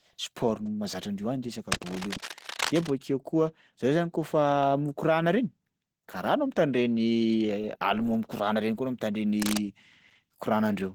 sport mahazatra andreo any resaka b 么 ly io. De bakeo koa zareo zany kaofa mikorana reny karaha anao mitandreny allemand mikorana reny koa anao mitandreny koranandreo,